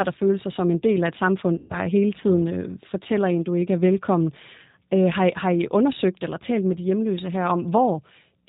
at føle sig som en del af et samfund, hele tiden øh, fortæller en, du ikke er velkommen. Øh, har, har I undersøgt eller talt med de hjemløse her om, hvor